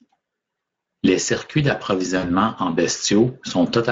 Les circuits d’approvisionnement en bestiaux sont totalement